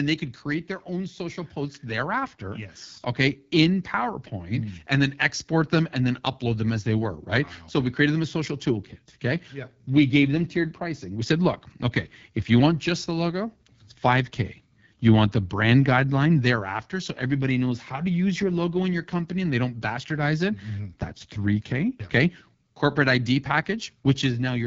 and they could create their own social posts thereafter. Yes. Okay, in PowerPoint mm. and then export them and then upload them as they were, right? Wow. So we created them a social toolkit, okay? Yeah. We gave them tiered pricing. We said, "Look, okay, if you want just the logo, it's 5k. You want the brand guideline thereafter so everybody knows how to use your logo in your company and they don't bastardize it. Mm-hmm. That's 3K. Okay corporate ID package, which is now your